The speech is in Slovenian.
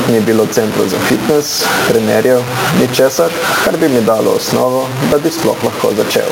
ni bilo centrov za fitnes, trenerjev, ničesar, kar bi mi dalo osnovo, da bi sploh lahko začel.